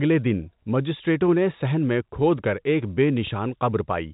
اگلے دن، مجسٹریٹوں نے صحن میں کھود کر ایک بے نشان قبر پائی۔